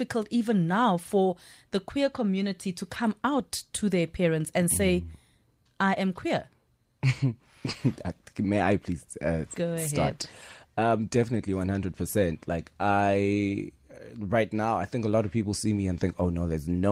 difficult even now for the queer community to come out to their parents and say, mm. I am queer? May I please uh, Go ahead. start? Um, definitely 100%. Like, I right now, I think a lot of people see me and think, oh no, there's no